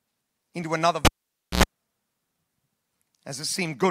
into another as it seemed good